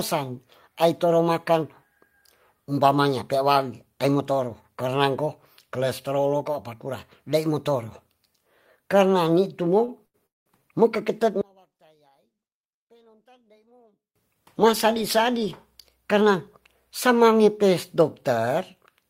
aitoro makan uumpamanya piawawi pengotoro karnangko kelestroloko pakura deimatoro karna ngitunu mekekete nawacayai pelotatdemu masadi sadi karna samngetes dokter